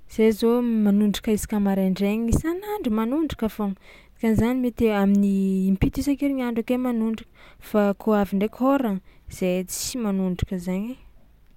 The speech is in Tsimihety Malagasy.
Zahay zao manondraka isaka maraindrainy isan'andro manondraka foagna, dika'izany mety eo amin'ny impito isan-kerignandro ake manondraka fa kôa avy ndraiky hôragna zahay tsy manondraka zaigny ai.